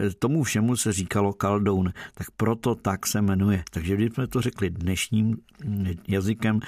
eh, tomu všemu se říkalo kaldoun, tak proto tak se jmenuje. Takže když jsme to řekli dnešním mm, jazykem,